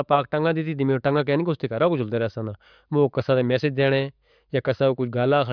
پاک ٹنگاں دے دی میں ٹنگاں کہنے کو اس طرح کارا ہو جڑتے رہتے ہیں وہ قصہ دے میسج دینے یا کسی کو کچھ گالا